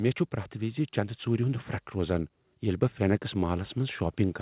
مےٚ چھُ پریتھ وزِ چند ژُورِ ہُند پھرٹھ روزان ییلِہ بہٕ فینکٕس مالس منز شاپنگ کران